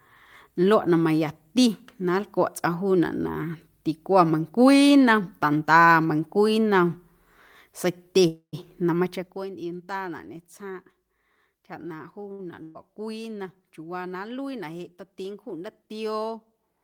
luaꞌ na mayati na nlcwaꞌ tsꞌaⁿ juunaꞌ na ticwa meiⁿncwii nnom ta̱nda meiⁿcwii nnom seitye na mayuuꞌcheⁿ na cweꞌ nntꞌiuundaanaꞌ ñꞌeⁿ tsjaaⁿꞌ ntyja ꞌnaaⁿꞌ juunaꞌ luaꞌ cwii nnom chiuuwaa na nluiinaꞌ jeꞌ mati nncjuꞌ ndaatioo